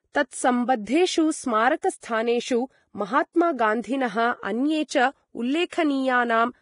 तत्सम्बद्धेषु स्मारकस्थानेषु महात्मागान्धिनः, अन्ये च उल्लेखनीयानां